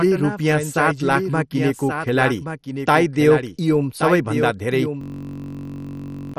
पटना फ्रेन्चाइजीले रुपियाँ सात लाखमा किनेको खेलाडी ताई देओक इओम सबैभन्दा धेरै